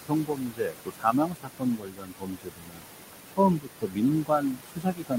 성범죄 또 사망 사건 관련 범죄 등을 처음부터 민관 수사기관과